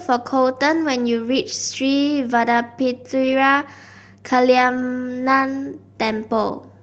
for Coleton when you reach Sri Vadapathira Kaliamman Temple